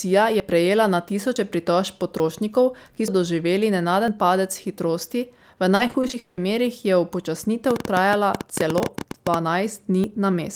je prejela na tisoče pritožb potrošnikov, ki doživeli nenaden padec hitrosti, v najhujših primerih je upočasnitev trajala celo dvanajst dni na